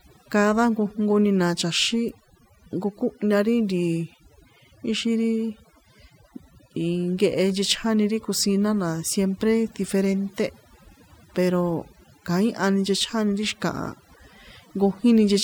cada nkojnkoni na chaxín, nkokónhña ri ntiiii, íxín ri, inckehe nchechjáni ri cosina na siempre diferente, pero kaíhani nchechjáni ri xi̱kaha, nkojín